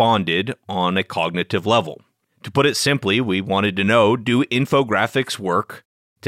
responded on a cognitive level. To put it simply, we wanted to know do infographics work to